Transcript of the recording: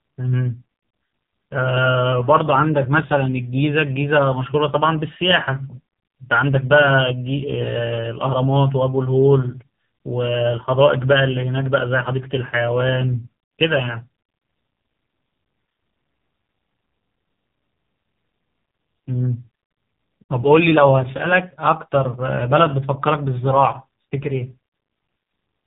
آه برضو عندك مثلا الجيزة الجيزة مشهورة طبعا بالسياحة انت عندك بقى الجي... آه الأهرامات وأبو الهول والحدائق بقى اللي هناك بقى زي حديقة الحيوان كده يعني مم. طب قول لي لو هسألك أكتر آه، بلد بتفكرك بالزراعة تفتكر إيه؟